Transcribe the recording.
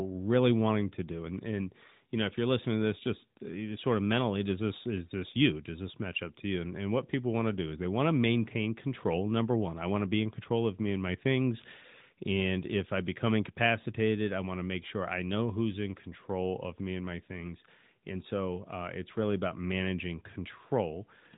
really wanting to do, and, and you know, if you're listening to this, just sort of mentally, does this is this you? Does this match up to you? And, and what people want to do is they want to maintain control. Number one, I want to be in control of me and my things. And if I become incapacitated, I want to make sure I know who's in control of me and my things. And so uh, it's really about managing control.